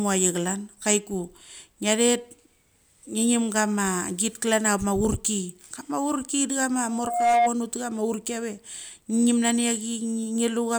lumachgi klan, kaiku ngthet ngngem chama auchrki kiave ngingem nangugiachi ngelu